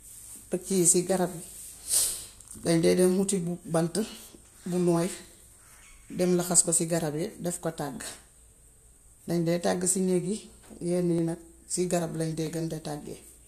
Picc yi si garab yi dañ dee dem wuti bant bu nooy, laxas ko ci garab gi def ko tàgg. Dañ dee tàgg si néeg yi. Yooyu noonu nag ci garab lañ dee gën de tàgge.